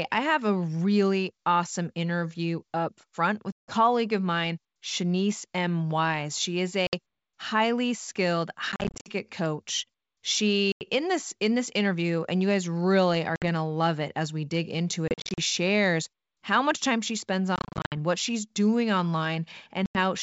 I have a really awesome interview up front with colleague of mine, Shaniece M. Wise. She is a highly skilled, high ticket coach. She in this in this interview and you guys really are going to love it as we dig into it. She shares how much time she spends online, what she's doing online, and how